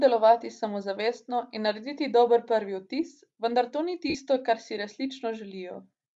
delovati samozavestno in narediti dober prvi vtis, vendar to ni tisto, kar si resnično želijo.